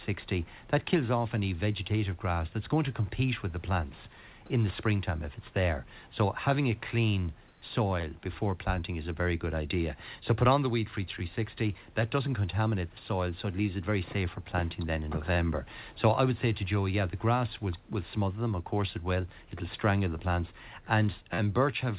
360. That kills off any vegetative grass that's going to compete with the plants in the springtime if it's there. So having a clean soil before planting is a very good idea. So put on the Weed Free 360. That doesn't contaminate the soil, so it leaves it very safe for planting then in okay. November. So I would say to Joey, yeah, the grass will, will smother them. Of course it will. It'll strangle the plants. And, and birch have